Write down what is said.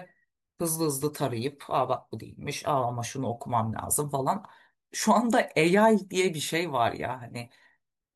hızlı hızlı tarayıp aa bak bu değilmiş aa ama şunu okumam lazım falan. Şu anda AI diye bir şey var ya hani